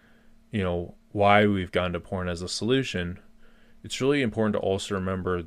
you know, why we've gone to porn as a solution, it's really important to also remember